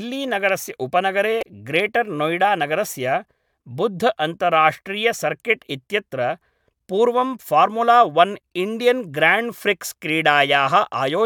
दिल्लीनगरस्य उपनगरे ग्रेटर् नोयिडानगरस्य बुद्ध्अन्ताराष्ट्रियसर्किट् इत्यत्र, पूर्वं Formula One Indian Grand Prix क्रीडायाः